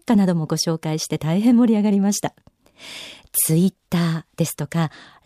果などもご紹介して大変盛り上がりましたツイッターですとか